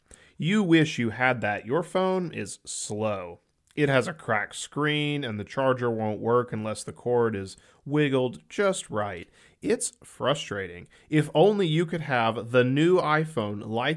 You wish you had that. Your phone is slow. It has a cracked screen, and the charger won't work unless the cord is wiggled just right. It's frustrating. If only you could have the new iPhone like